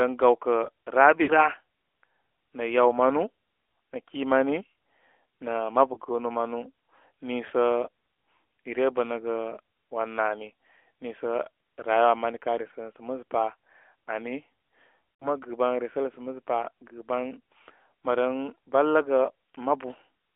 ren gawkə' rabira nə' yaw manu nə ki mani nə mabu gə'ə nubarubar manu. Nissə ike bənəgə wan nə ani. Nii sə rayuwa mani ka' resə sə' mesə pa ani. Kuma gɨban rɨsələ sə musa pa, gɨban mə ren valəgə mabu